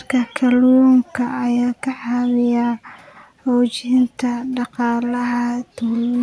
kalluunka ayaa ka caawiya xoojinta dhaqaalaha tuulooyinka.